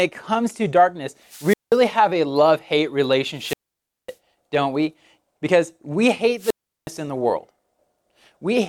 it comes to darkness, have a love hate relationship don't we? Because we hate in the world. We